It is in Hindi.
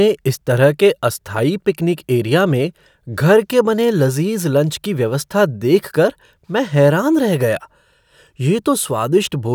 में इस तरह के अस्थायी पिकनिक एरिया में घर के बने लज़ीज़ लंच की व्यवस्था देख कर मैं हैरान रह गया। ये तो स्वादिष्ट